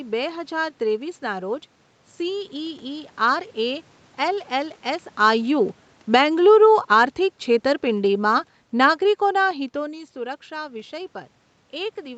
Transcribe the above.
બે હજાર ત્રેવીસના રોજ સીઈઈઆરએ એલએલએસઆઈયુ, બેંગલુરુ આર્થિક છેતરપિંડીમાં નાગરિકોના હિતોની સુરક્ષા વિષય પર એક